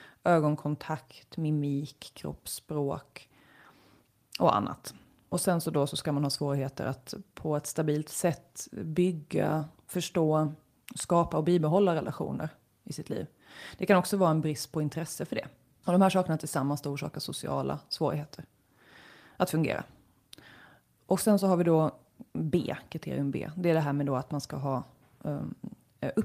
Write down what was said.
ögonkontakt, mimik, kroppsspråk och annat. Och sen så då så ska man ha svårigheter att på ett stabilt sätt bygga, förstå, skapa och bibehålla relationer i sitt liv. Det kan också vara en brist på intresse för det. Och de här sakerna tillsammans orsakar sociala svårigheter att fungera. Och sen så har vi då B, kriterium B. Det är det här med då att man ska ha um,